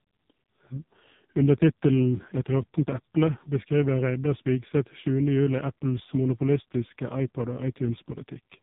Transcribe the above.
Under tittelen "Et råttent eple" beskriver Reidar Spigseth 7. juli Apples monopolistiske iPod- og iTunes-politikk.